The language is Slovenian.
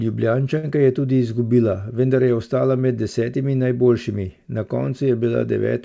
Ljubljančanka je tudi izgubila, vendar je ostala med desetimi najboljšimi, na koncu je bila deveta